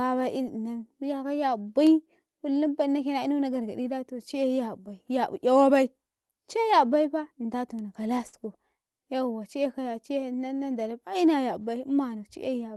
kangabai, inau mu'yaka yaƃi bai kullumfa innake na inuna gargaɗi da to ci ae yaƃi bai, yaƃi 'yawobai, ci ae yaƃi baifa indato na kalasikau yawwa ciyaƃ ci ae inna nandalabai na yaƃi bai, imano ci ae yaƃibai